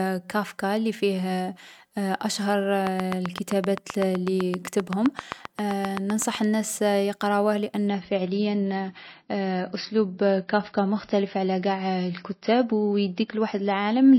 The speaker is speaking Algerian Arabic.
كافكا لي فيه أشهر الكتابات لي كتبهم. ننصح الناس يقراوه لأنه أسلوب كافكا مختلف على قاع الكتاب لخرين لي قريت ليهم و يديك لعالم